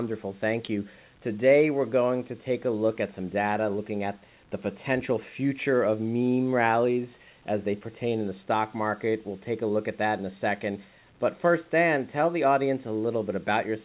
wonderful. Thank you. Today, we're going to take a look at some data looking at the potential future of meme rallies as they pertain in the stock market. We'll take a look at that in a second. But first, Dan, tell the audience a little bit about